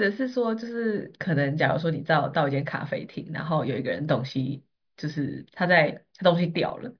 者是说，就是可能假如说你到到一间咖啡厅，然后有一个人东西就是他在他东西掉了，